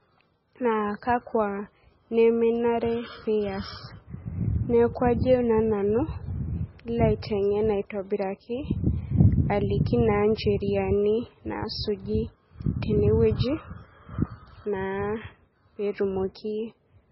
naa kakwa nemenare pias neaku kajo na nanu ilobaitengen aitobiraki aliki na ncheriani nasuji tenewueji na petumomi